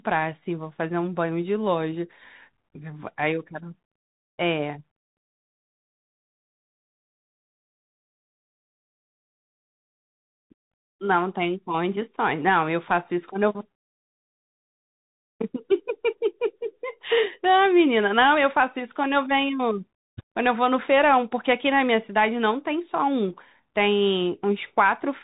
assim, vou fazer um banho de loja. Eu vou- Aí eu quero. É, não tem condições. Não, eu faço isso quando eu vou. Ah, menina, não, eu faço isso quando eu venho, quando eu vou no feirão, porque aqui na minha cidade não tem só um, tem uns quatro